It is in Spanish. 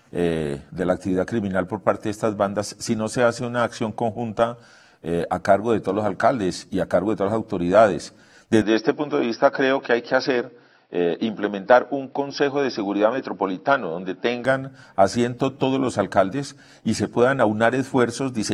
eh, de la actividad criminal por parte de estas bandas si no se hace una acción conjunta eh, a cargo de todos los alcaldes y a cargo de todas las autoridades. Desde este punto de vista creo que hay que hacer, eh, implementar un Consejo de Seguridad Metropolitano donde tengan asiento todos los alcaldes y se puedan aunar esfuerzos,